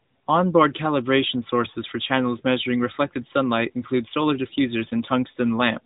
Onboard calibration sources for channels measuring reflected sunlight include solar diffusers and tungsten lamps.